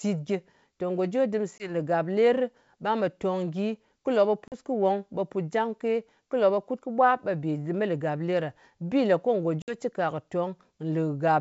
sìt gyɨ. Te ngòjo dɨm sit lù gapler, ɓe tong gyi. Kɨ lòk ɓe pus kɨ wong, ɓe put jwang ke. Ko lòk ɓe kut kɨ ɓwap, ɓe bè me lù gàpler ɗa. Bi lē ko ngojo cika tong nlu